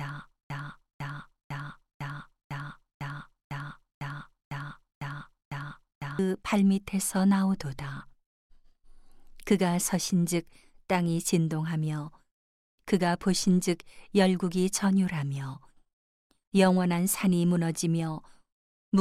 그 발밑에서 나오도다. 그가 서신즉 땅이 진동하며 그가 보신즉 열국이 전율하며 영원한 산이 무너지며